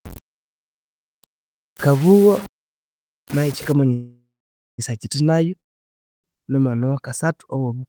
Kabughu nayu kyikamanyisaya kyithi nayu nimwana owakasathu